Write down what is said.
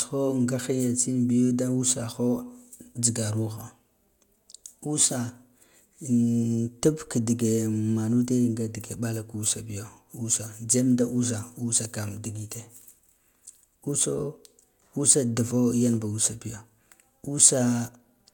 tsiho nga hiya tsin biyo da usa haho jhigaru ha usa an tab gadige manude nga dige balka usa biyo usa jhigam da usa kam digite uso usan duvo yanba usa biya usa